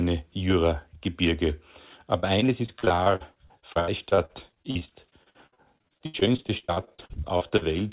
Juragebirge. Aber eines ist klar, Freistadt ist die schönste Stadt auf der Welt